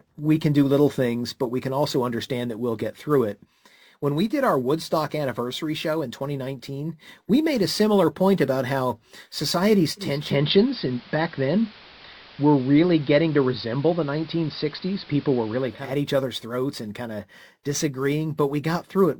we can do little things but we can also understand that we'll get through it when we did our Woodstock anniversary show in 2019, we made a similar point about how society's tensions in back then were really getting to resemble the 1960s. People were really kind of at each other's throats and kind of disagreeing, but we got through it.